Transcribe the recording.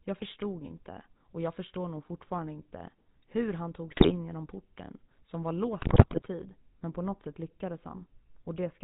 Jag förstod inte, och jag förstår nog fortfarande inte, hur han tog sig in genom porten, som var låst nattetid, men på något sätt lyckades han. Och det